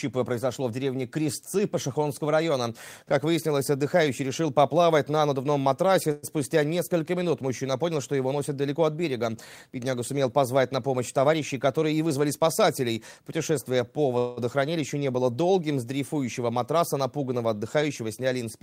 ЧП произошло в деревне Крестцы Пашихонского района. Как выяснилось, отдыхающий решил поплавать на надувном матрасе. Спустя несколько минут мужчина понял, что его носят далеко от берега. Беднягу сумел позвать на помощь товарищей, которые и вызвали спасателей. Путешествие по водохранилищу не было долгим. С дрейфующего матраса напуганного отдыхающего сняли